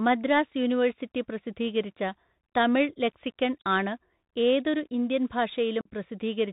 Madras university പ്രസിദ്ധീകരിച്ച Tamil lexicon ആണ് ഏതൊരു ഇന്ത്യൻ ഭാഷയിലും പ്രസിദ്ധീകരിച്ച